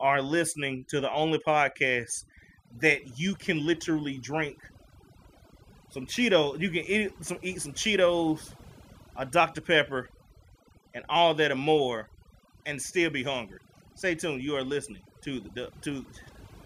are listening to the only podcast that you can literally drink – some Cheetos. You can eat some eat some Cheetos, a Dr. Pepper, and all that and more, and still be hungry. Stay tuned. You are listening to the to